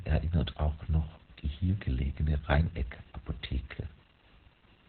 erinnert auch noch die hier gelegene Rheineck-Apotheke.